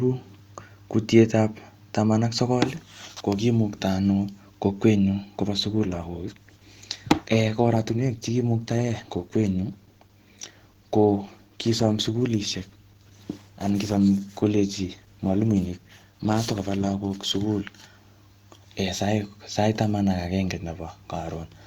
kutietab taman ak sokol, kokimukta ano kokwet nyu koba sukul lagok. um Ko oratunwek chekimuktae kokwet nyu, ko kisom sukulishek, anan kicham kolenji mwalimuinik, matikobaa lagok sukul sait-sait taman ak agenge nebo karon.